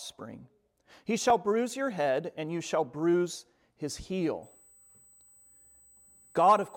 offspring. He shall bruise your head, and you shall bruise his heel. God, of